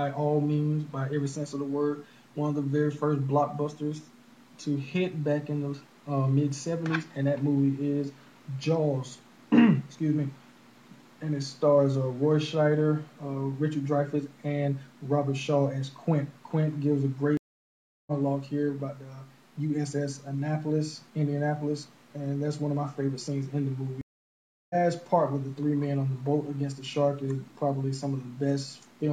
all means, by every sense of the word. One of the very first blockbusters to hit back in the uh, mid 70s, and that movie is Jaws. Excuse me. And it stars uh, Roy Scheider, uh, Richard Dreyfuss, and Robert Shaw as Quint. Quint gives a great monologue here about the USS Annapolis, Indianapolis, and that's one of my favorite scenes in the movie. last part with the three men on the boat against the shark is probably some of the best